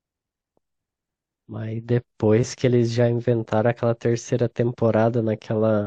aí depois que eles já inventaram aquela terceira temporada naquela